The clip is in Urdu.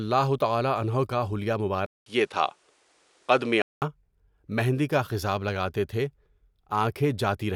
اللہ تعالیٰ عنہ کا حلیہ مبارک یہ تھا، قد میانہ، مہندی کا خضاب لگاتے تھے، آنکھیں جاتی